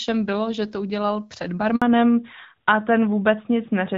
všem bylo, že to udělal před barmanem a ten vůbec nic